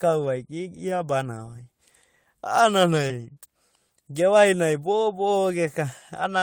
ikau va, iabana a’anana nai, geva ava mai bo’o bo’o a’anana